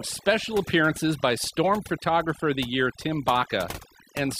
special appearances by Storm Photographer of the Year, Tim Baca, and